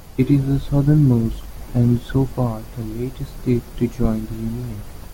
It is the southernmost and so far, the latest state to join the Union.